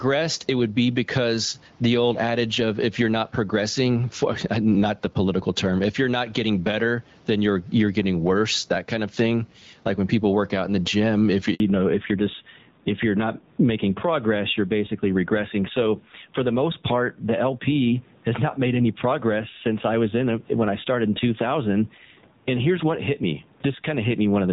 regressed, it would be because the old adage of if you're not progressing for uh, not the political term, if you're not getting better, then you're you're getting worse, that kind of thing. Like when people work out in the gym, if you you know, if you're just if you're not making progress, you're basically regressing. So for the most part, the LP has not made any progress since I was in it when I started in 2000. And here's what hit me. This kind of hit me one of the